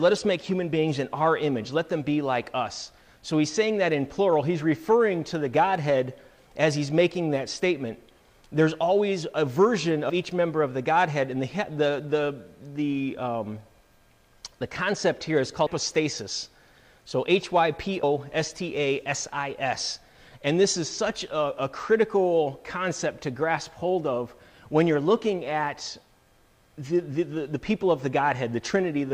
Let us make human beings in our image, let them be like us. So, he's saying that in plural. He's referring to the Godhead as he's making that statement. There's always a version of each member of the Godhead, and the, the, the, the, um, the concept here is called hypostasis. So, H Y P O S T A S I S. And this is such a, a critical concept to grasp hold of when you're looking at the, the, the, people of the Godhead, the Trinity, the